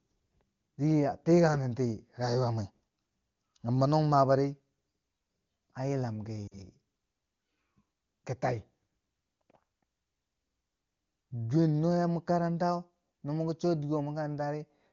dike a tikang nenti rayuwa mwe amma no mun ma mabo di an yilam ki ki tai, duwen no mo makaranta, no mu ki cho dike wo mun karanta di,